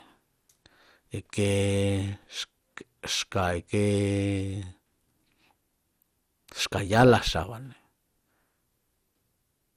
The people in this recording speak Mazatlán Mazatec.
i̱kee xka̱ i̱kee xka̱ ya álaxa̱ba̱ne̱